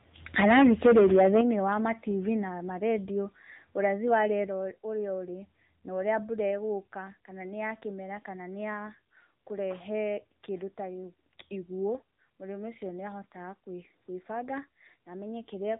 kana athikĩrĩria thĩiniĩ wa matv na maradio ũrathi wa rĩera ũrĩa ũrĩ norĩa mbura ĩgũũka kana nĩ ya kĩmera kana nĩya kũrehe kĩndũ ta gĩgũ, iguũ, mũrĩmi ũcio nĩahotaga kwĩ, gwĩbanga namenye kĩrĩa